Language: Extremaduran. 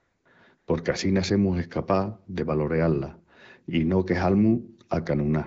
porque assina semus escapás de valoreá-las i no quexal-mus a canuná.